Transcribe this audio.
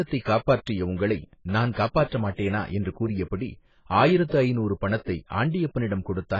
காப்பாற்றிய உங்களை நான் காப்பாற்ற மாட்டேனா என்று கூறியபடி ஆயிரத்து ஐநூறு பணத்தை ஆண்டியப்பனிடம் கொடுத்தான்